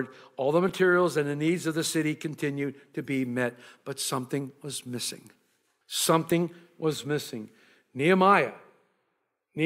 All the materials and the needs of the city continued to be met. But something was missing. Something was missing. Nehemiah.